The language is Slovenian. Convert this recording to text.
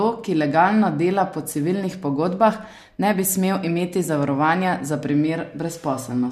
ki legalno dela po civilnih pogodbah, ne bi smel imeti zavarovanja za primer brezposelnosti?